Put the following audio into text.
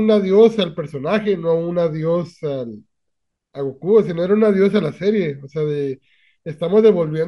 adiós al personaje, no un adiós al, a Goku, sino era un adiós a la serie, o sea, de, estamos devolviendo